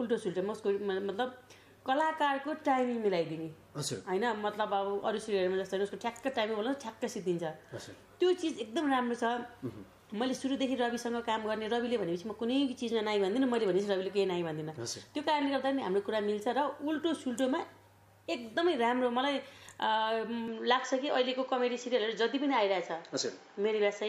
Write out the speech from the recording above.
उल्टो सुल्टो उसको मतलब कलाकारको टाइमिङ मिलाइदिने होइन मतलब अब अरू सिरियलमा जस्तो उसको ठ्याक्क टाइमिङ बोल्नु ठ्याक्क सिद्धिन्छ त्यो चिज एकदम राम्रो छ मैले सुरुदेखि रविसँग काम गर्ने रविले भनेपछि म कुनै चिजमा नाइ भन्दिनँ मैले भनेपछि रविले केही नाइ भन्दिनँ त्यो कारणले गर्दा नि हाम्रो कुरा मिल्छ र उल्टो सुल्टोमा एकदमै राम्रो मलाई लाग्छ कि अहिलेको कमेडी सिरियलहरू जति पनि आइरहेछ मेरी ब्यासै